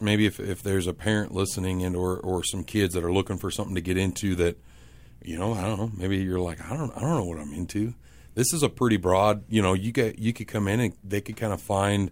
Maybe if, if there's a parent listening and or, or some kids that are looking for something to get into that, you know, I don't know. Maybe you're like, I don't I don't know what I'm into. This is a pretty broad. You know, you get you could come in and they could kind of find